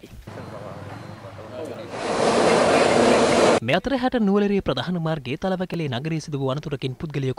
මෙතර හැට නුවලරේ ප්‍රධාන මාර්ගයේ තලව කැලේ නගරේ සිදුව වනතුරකින් පුද්ගලයෙකු